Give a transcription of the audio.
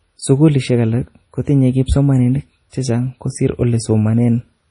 Sugulishek alak kotinye kipsomaninik chechang kosir olesomonen